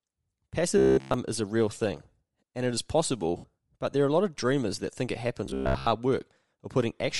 Passive income is a real thing, and it is possible, but there are a lot of dreamers that think it happens without hard work or putting actionable